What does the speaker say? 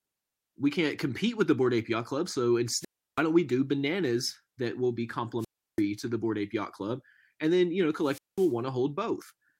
we can't compete with the Bored Ape Yacht Club. So instead, don't we do bananas that will be complementary to the Bored Ape Yacht Club? And then, you know, want to hold both.